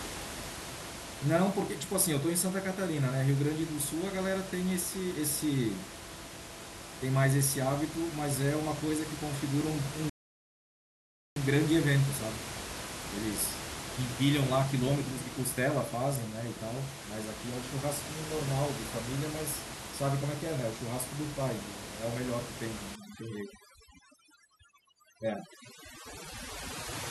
Não, porque, tipo assim, eu tô em Santa Catarina, né? Rio Grande do Sul, a galera tem esse, esse, tem mais esse hábito, mas é uma coisa que configura um, um grande evento, sabe? Eles empilham lá quilômetros de costela, fazem, né, e tal. Mas aqui é o churrasquinho normal de família, mas sabe como é que é, né? O churrasco do pai. É o melhor que tem, não tem jeito. É.